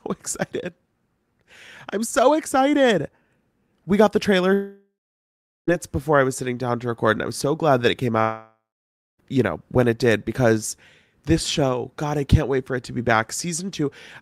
excited. I'm so excited. We got the trailer minutes before I was sitting down to record, and i was so glad that it came out, you know, when it did, because this show, God, I can't wait for it to be back. Season two,